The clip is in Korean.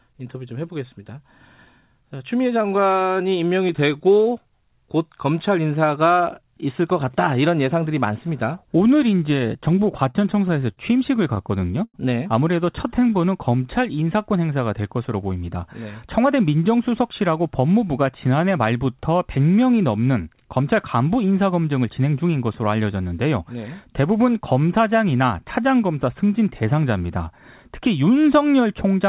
인터뷰 좀 해보겠습니다. 추미애 장관이 임명이 되고 곧 검찰 인사가 있을 것 같다 이런 예상들이 많습니다. 오늘 이제 정부 과천청사에서 취임식을 갔거든요. 네. 아무래도 첫 행보는 검찰 인사권 행사가 될 것으로 보입니다. 네. 청와대 민정수석실하고 법무부가 지난해 말부터 100명이 넘는 검찰 간부 인사 검증을 진행 중인 것으로 알려졌는데요. 네. 대부분 검사장이나 차장 검사 승진 대상자입니다. 특히 윤석열 총장